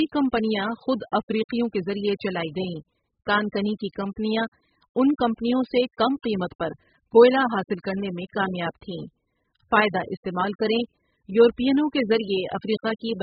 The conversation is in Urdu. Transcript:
کمپنیاں خود افریقیوں کے ذریعہ چلائی گئیں کان کنی کی کمپنیاں ان کمپنیوں سے کم قیمت پر کوئلہ حاصل کرنے میں کامیاب تھیں فائدہ استعمال کریں یورپینوں کے ذریعہ افریقہ کی